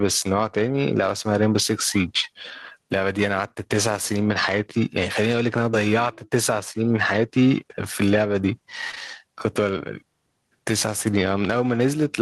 بس نوع تاني لعبه اسمها ريمبو 6 سيج اللعبه دي انا قعدت تسع سنين من حياتي يعني خليني اقول لك انا ضيعت تسع سنين من حياتي في اللعبه دي كنت بل... تسع سنين اه من أول ما نزلت